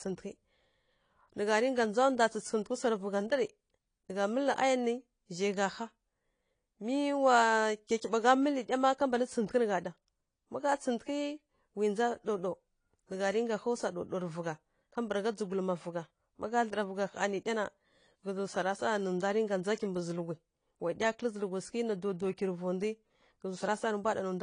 tsǝtsǝghtǝghǝ, nǝ gha ringa ndza ndwa tsǝtsǝghtǝghǝ swarǝ vǝ gha ndǝrǝ. Nǝ gha mǝlǝ ayon rǝ zhai gha há, mi wa kyikyiɓa gha mǝlǝ ɗya ma ka mban tsǝghtǝghǝ nǝ gha ɗa ma gha tsǝghtǝghǝ. Wu ndza daw-daw nǝ gha ringa há swa daw-daw rǝ vǝ gha. Kambǝragha dzǝghuma vǝ gha ma ghá dlǝra vǝ gha nǝ ɗya na ghǝzǝ swara sa nǝ ndwa ringa ndza kimbǝ zǝlǝghwi wa ɗya kǝlǝ zǝlǝghwi sǝghǝ na kirǝ vondwi ghǝzǝ swara sa rǝ mbwa ɗana nǝ ndwa